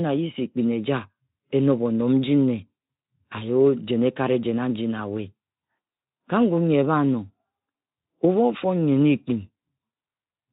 ayi se ekpin eja enob-onob nji nne ayi ojen eket ejen aji jik na we. Ka ngun nyi abha-no, ebhu ofon nyen ekpin,